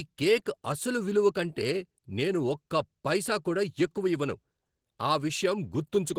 Cake అసలు విలువ కంటే నేను ఒక్క పైసా కూడా ఎక్కువ ఇవ్వను! ఆ విషయం గుర్తుంచుకోండి!